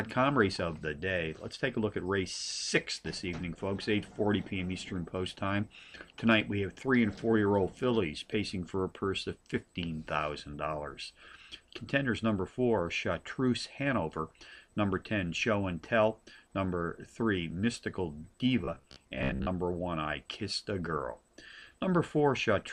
race of the day. Let's take a look at race six this evening, folks, 8.40 p.m. Eastern Post Time. Tonight we have three and four-year-old fillies pacing for a purse of $15,000. Contenders number four, Chartreuse Hanover. Number 10, Show and Tell. Number three, Mystical Diva. And number one, I Kissed a Girl. Number four, Chartreuse